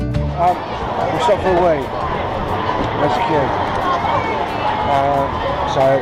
Um, we stopped for a wee. That's okay. So